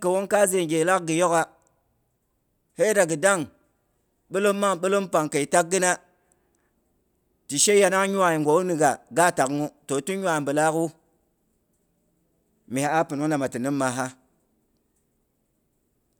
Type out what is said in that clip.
kauwong kai zei ghe laakghi yok'gha. Hey da ghi dang, bilom mang bilom pang kəi taghi nai ti she yanang nyai ngwu na gai, ga ta'ghnwu toh, ti nyuai bilaak'u mye a pinung nima ti nim maha?